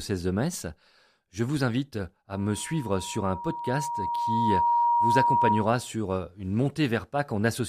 diocèse de Metz. Je vous invite à me suivre sur un podcast qui vous accompagnera sur une montée vers Pâques en